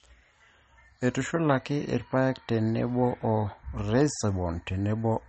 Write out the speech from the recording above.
eitushulaki irpaek tenebo o rhizobium tenebo